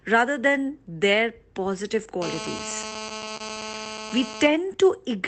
Rather than their positive qualities. We tend to